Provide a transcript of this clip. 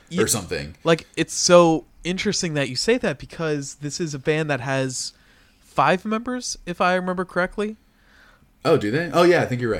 you, or something. Like it's so interesting that you say that because this is a band that has five members, if I remember correctly. Oh, do they? Oh, yeah, I think you're right.